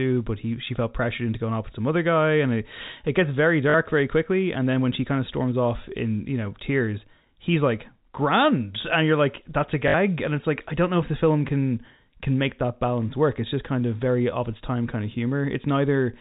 to, but he she felt pressured into going off with some other guy, and it it gets very dark very quickly, and then when she kind of storms off in you know tears, he's like grand, and you're like that's a gag, and it's like I don't know if the film can can make that balance work. It's just kind of very of its time kind of humor. It's neither